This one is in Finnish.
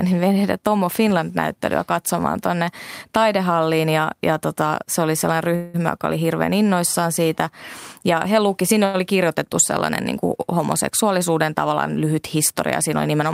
niin vein heidät Tommo Finland-näyttelyä katsomaan tuonne taidehalliin ja, ja tota, se oli sellainen ryhmä, joka oli hirveän innoissaan siitä. Ja he luki, siinä oli kirjoitettu sellainen niin kuin homoseksuaalisuuden tavallaan lyhyt historia. Siinä oli nimenomaan